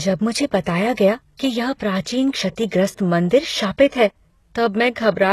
जब मुझे बताया गया कि यह प्राचीन क्षतिग्रस्त मंदिर शापित है तब मैं घबरा